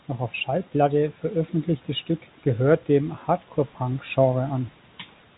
noch auf Schallplatte veröffentlichte Stück gehört dem Hardcore Punk-Genre an.